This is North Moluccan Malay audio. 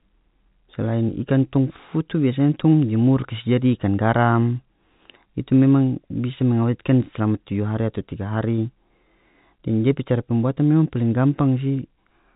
selain ikan tong fufu tu biasanya tong jemur kase jadi ikan garam itu memang bisa mengawetkan selama tuju hari atau tiga hari deng dia pe cara pembuatan memang paling gampang si